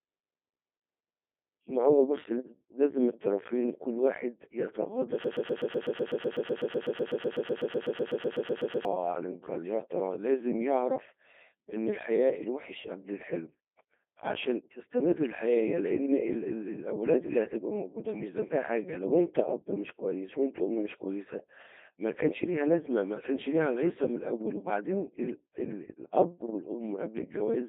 ما هو بص لازم لازم الطرفين كل واحد يتغاضى عن الجليطة لازم يعرف إن الحياة الوحش قبل الحلو عشان تستمر الحياة لأن ال ال الأولاد اللي هتبقى موجودة مش ذنبها حاجة لو أنت أب مش كويس وأنت أم مش كويسة ما كانش ليها لازمة ما كانش ليها الهيصة من الأول وبعدين ال ال الأب والأم قبل الجواز